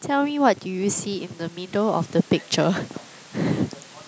tell me what do you see in the middle of the picture